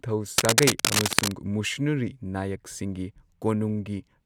ꯁꯥꯒꯩ ꯑꯃꯁꯨꯡ ꯃꯨꯁꯨꯅꯨꯔꯤ ꯅꯥꯌꯛꯁꯤꯡꯒꯤ ꯀꯣꯅꯨꯡꯒꯤ